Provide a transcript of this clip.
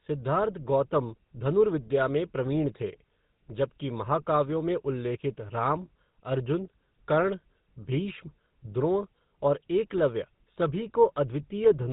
सिद्धार्थ गौतम धनुर्विद्या में प्रवीण थे, जबकि महाकाव्यों में उल्लेखित राम, अर्जुन, कर्ण, भीष्म, द्रोण और एकलव्य सभी को अद्वितीय